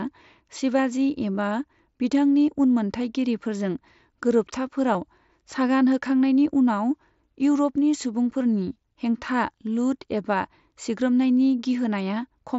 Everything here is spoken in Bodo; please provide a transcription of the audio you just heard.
शिवाजी एबा बिथांनि उनमोन्थायगिरिफोरजों गोरोबथाफोराव सागान होखांनायनि उनाव, इउरपनि सुबुंफोरनि हेंथा लुट एबा सिग्रोमनायनि गिहोनाया खम